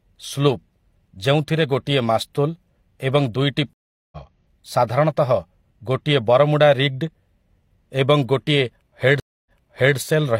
sloop, ଯେଉଁଥିରେ ଗୋଟିଏ ମାସ୍ତୁଲ ଏବଂ ଦୁଇଟି ସାଧାରଣତଃ ଗୋଟିଏ ବରମୁଡା ରିଗ୍ଡ ଏବଂ ଗୋଟିଏ ହେଡ଼ସେଲ୍,